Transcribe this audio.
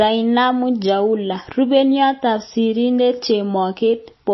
Zainabu Chaula-Rupeiywot ap sirindet chemoget-poyot